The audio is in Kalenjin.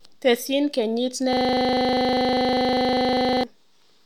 Tesyi kenyit